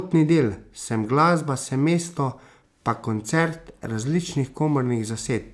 del, Sem glasba, sem mesto, pa koncert različnih komornih zasedb.